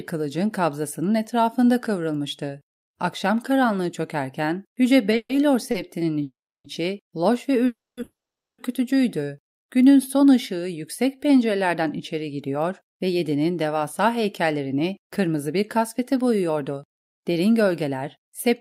kılıcın kabzasının etrafında kıvrılmıştı. Akşam karanlığı çökerken, Yüce Baylor septinin içi loş ve ürkütücüydü. Günün son ışığı yüksek pencerelerden içeri giriyor ve yedinin devasa heykellerini kırmızı bir kasvete boyuyordu. Derin gölgeler, septin